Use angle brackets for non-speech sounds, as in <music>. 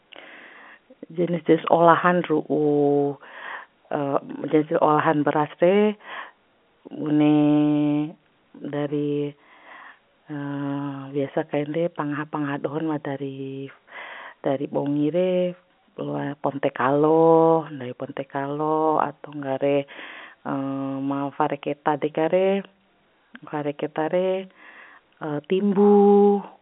Jenis jenis olahan ru'u <hesitation> jenis olahan beras re <hesitation> bune <hesitation> dari <hesitation> biasa kain re pangaha pangaha dohon ma dari dari bongi re loa ponte kalo ndawi ponte kalo atau ngga re <hesitation> ma fare keta deka re fare keta re <hesitation> timbu